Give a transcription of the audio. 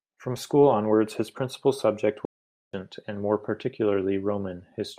From school onwards his principal subject ancient and more particularly Roman